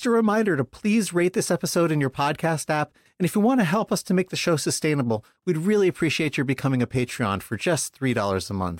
a reminder to please rate this episode in your podcast app. And if you want to help us to make the show sustainable, we'd really appreciate your becoming a Patreon for just $3 a month.